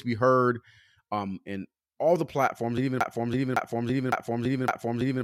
be heard, um, all the platforms, and even